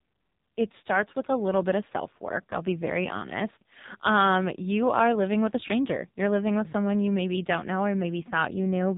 it starts with a little bit of self work. I'll be very honest. Um, you are living with a stranger. You're living with someone you maybe don't know or maybe thought you knew,